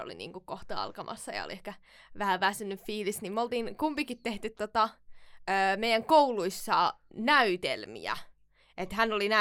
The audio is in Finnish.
oli niin kuin kohta alkamassa ja oli ehkä vähän väsynyt fiilis, niin me oltiin kumpikin tehty tota, äh, meidän kouluissa näytelmiä että hän oli